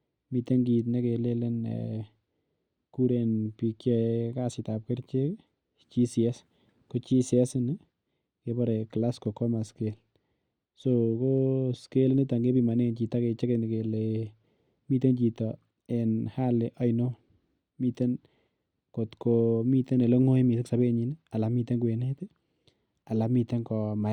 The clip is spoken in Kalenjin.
kuren bik cheyoe kasitab kerichek glasco coma scale ko scalit nito kebimone chito kechegeni keleemiten chito en Hali ainon kot ko miten eleng'oi missing sobet nyin anan miten kwenet anan miten komaya